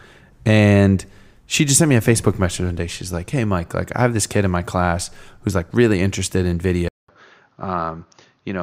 and she just sent me a Facebook message one day. She's like, "Hey, Mike, like I have this kid in my class who's like really interested in video. Um, you